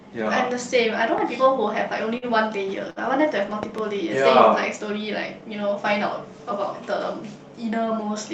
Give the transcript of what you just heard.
I'm the same I don't like people who have like only one layer I want them to have multiple layers then you like slowly like you know find out about the inner most